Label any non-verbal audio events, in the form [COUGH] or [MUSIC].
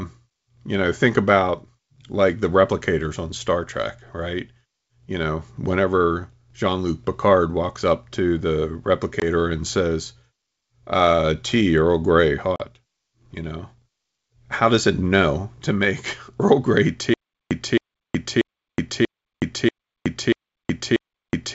you know, think about like the replicators on Star Trek, right? You know, whenever Jean Luc Picard walks up to the replicator and says, uh, tea, Earl Grey, hot, you know, how does it know to make [LAUGHS] Earl Grey tea?